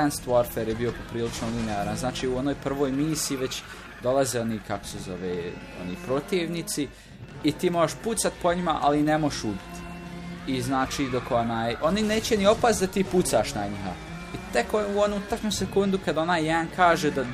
Advanced Warfare je bio poprilično linearan, znači u onoj prvoj misiji već dolaze oni, kako se zove, oni protivnici, i ti možeš pucat po njima, ali ne možeš ubiti. I znači dok onaj, oni neće ni opaz da ti pucaš na njiha. I tek u onu trknu sekundu kad onaj jedan kaže da,